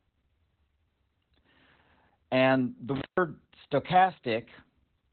And the word stochastic